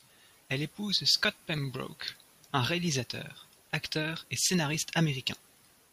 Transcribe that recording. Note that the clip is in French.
Elle épouse Scott Pembroke, un réalisateur, acteur et scénariste américain.